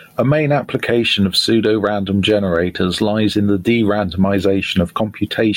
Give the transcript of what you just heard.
A main application of pseudorandom generators lies in the de-randomization of computation